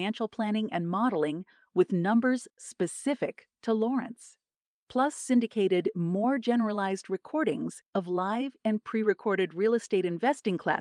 financial planning and modeling with numbers specific to Lawrence. Plus, syndicated, more generalized recordings of live and pre recorded real estate investing